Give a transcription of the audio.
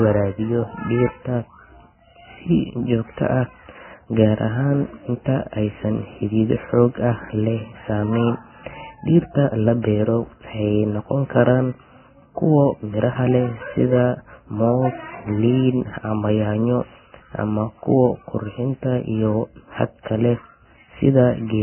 waraabiyo dhirta si joogto ah, gaar ahaan inta aysan xididdo xoog leh samaysan. Dhirta la beero waxay noqon karaan kuwa miraha leh sida moos, liin ama yaanyo, ama kuwa qurxinta iyo hadhka leh sida